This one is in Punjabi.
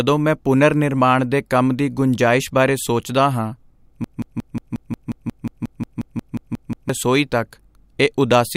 ਜਦੋਂ ਮੈਂ ਪੁਨਰ ਨਿਰਮਾਣ ਦੇ ਕੰਮ ਦੀ ਗੁੰਜਾਇਸ਼ ਬਾਰੇ ਸੋਚਦਾ ਹਾਂ ਰਸੋਈ ਤੱਕ ਇਹ ਉਦਾਸੀ